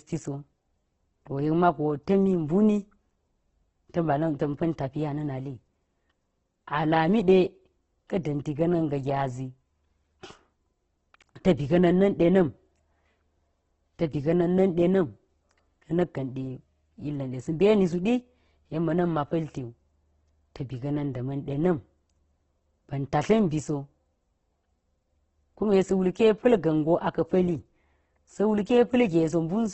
bestiso. To yek mawu mbu nita̱ mbala̱n ta̱n pa̱n tepiya nanali. Alami de ka̱ da̱nti ja̱na̱n ga̱ gyazi ta̱ bi ga̱na̱n na̱n dena̱m, ta̱ bi ga̱na̱n na̱n dena̱m na̱ na̱k ga̱n de se mbeni sadi yek ma̱ na̱mma pa̱ltiwu ta bi ga̱na̱n da̱ dema̱n ba̱n tatlin bise, kume sa̱ wuke pa̱l ga̱ ngo aka̱ pa̱li su wuke pa̱l ge se mbun